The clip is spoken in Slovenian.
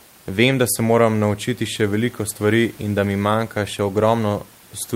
Vem, da se moram naučiti še veliko stvari in da mi manjka še ogromno